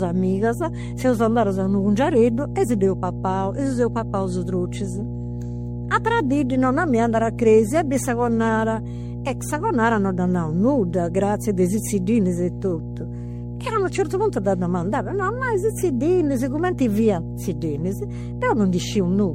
amigas, seus andadas in d'unu e si dd'eus papau. E si seus papaus is drucis. Atera dì nonna mia, andat a cresia, biri sa connada, e sa connada non dd'at nau nudda, gratzias de is e totu. E unu certu puntu dd'at domandau, ma is tzidinnis cumenti fiant? Tzidinnis? Deu non ndi sciu nudda